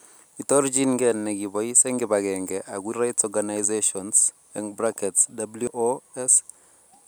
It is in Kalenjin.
Itorjingei ni kobois eng kibagenge ak rights organisations (WROs)